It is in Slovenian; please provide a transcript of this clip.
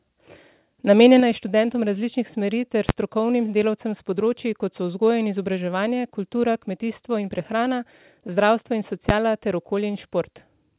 Namenjena je študentom različnih smeri ter strokovnim delavcem s področij, kot so vzgoja in izobraževanje, kultura, kmetijstvo in prehrana, zdravstvo in sociala ter okolje in šport.